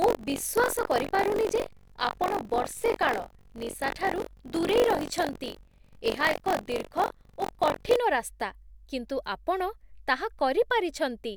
ମୁଁ ବିଶ୍ୱାସ କରିପାରୁନି ଯେ ଆପଣ ବର୍ଷେ କାଳ ନିଶାଠାରୁ ଦୂରେଇ ରହିଛନ୍ତି! ଏହା ଏକ ଦୀର୍ଘ ଓ କଠିନ ରାସ୍ତା, କିନ୍ତୁ ଆପଣ ତାହା କରିପାରିଛନ୍ତି!